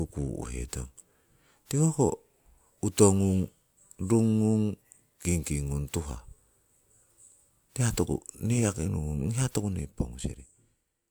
kuu'hetong. Tiko hoko utoh ngung, rung ngung, kingking ngung tuhah. Hiya toku nii yaki nohungung, hiya toku noi pongusere.